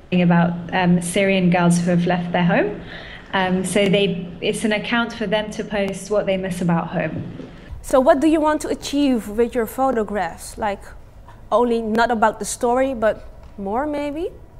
about um, Syrian girls who have left their home. Um, so they, it's an account for them to post what they miss about home. So what do you want to achieve with your photographs? Like only not about the story, but more maybe?